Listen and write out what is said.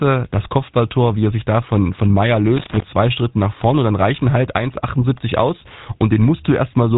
Das Kopfballtor, wie er sich da von, von Meier löst, mit zwei Schritten nach vorne und dann reichen halt 1,78 aus und den musst du erstmal so